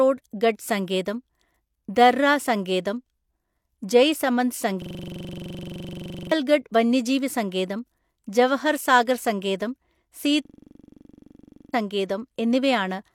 ഗഡ് സങ്കേതം, ദര്റ സങ്കേതം, ജയ്‌സമന്ദ് സങ്കേതം, കുംഭൽഗഡ് വന്യജീവി സങ്കേതം, ജവഹർ സാഗർ സങ്കേതം, സീതാ സങ്കേതം എന്നിവയാണ്